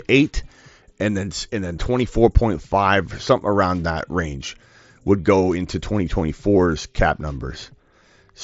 eight, and then and then twenty four point five, something around that range, would go into 2024's cap numbers.